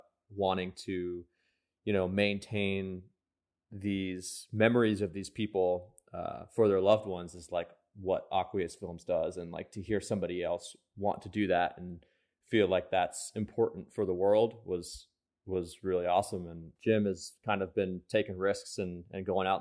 wanting to, you know, maintain these memories of these people uh, for their loved ones is like what Aqueous Films does. And like to hear somebody else want to do that and feel like that's important for the world was was really awesome. And Jim has kind of been taking risks and, and going out